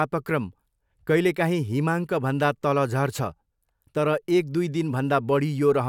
तापक्रम कहिलेकाहीँ हिमाङ्कभन्दा तल झर्छ, तर एक दुई दिनभन्दा बढी यो